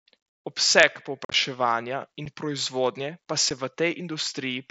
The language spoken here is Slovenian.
Obseg povpraševanja in proizvodnje pa se v tej industriji